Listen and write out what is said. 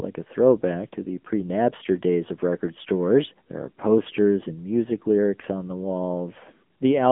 like a throwback to the pre Napster days of record stores. There are posters and music lyrics on the walls. The